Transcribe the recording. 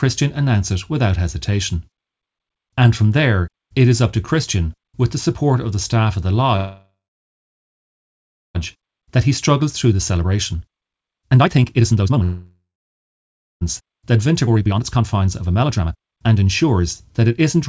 Christian announce it without hesitation. And from there, it is up to Christian, with the support of the staff of the lodge, that he struggles through the celebration. And I think it is in those moments that Vinterberg story beyond its confines of a melodrama and ensures that it isn't